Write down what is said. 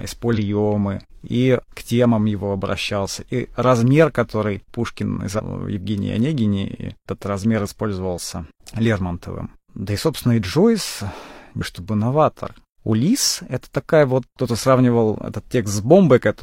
использовал приемы, и к темам его обращался, и размер, который Пушкин в Евгении Онегине, этот размер использовался Лермонтовым. Да и, собственно, и Джойс чтобы новатор. Улис — это такая вот... Кто-то сравнивал этот текст с бомбой,